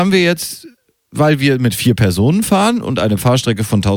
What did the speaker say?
wir jetzt, weil wir mit vier Personen fahren und eine Fahrstrecke von 1000